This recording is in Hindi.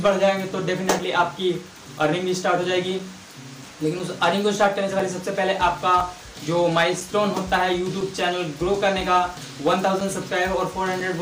बढ़ जाएंगे तो डेफिनेटली आपकी अर्निंग स्टार्ट हो जाएगी लेकिन उस अर्निंग को स्टार्ट करने से पहले सबसे पहले आपका जो माइलस्टोन होता है यूट्यूब चैनल ग्रो करने का 1000 सब्सक्राइब और 400